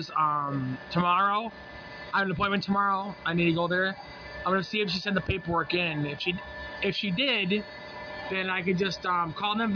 um, tomorrow. I have an appointment tomorrow. I need to go there. I'm gonna see if she sent the paperwork in. If she, if she did, then I could just um, call them